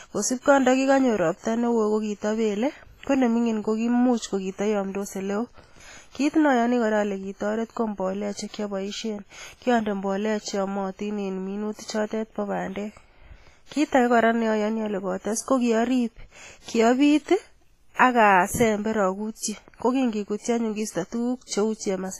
kosupkei ak ndikikanyor ropta neo ko kitapelei ko neming'in ko kiimuch ko kitayomdos ole oo kit nayoni kora ale kitoret ko mbolea chekyaboishen kiande mbolea cheyomotin in minutik chotet bo bandek kiit age kora neayoni ale kotes ko kiarip kiapit akasember akutyi ko kingikutyi anyun kisto tukuk cheu chemase